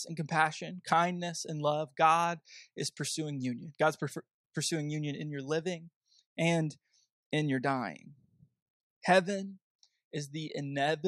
and compassion, kindness and love, God is pursuing union. God's per- pursuing union in your living and in your dying. Heaven is the inevitable